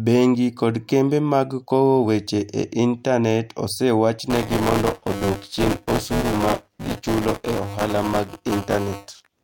Bengi kod kembe mag kowo weche e intanet osewachnegi mondo odwok chien osuru ma gichulo e ohala mag intanet.